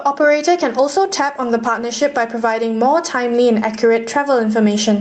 operator can also tap on the partnership by providing more timely and accurate travel information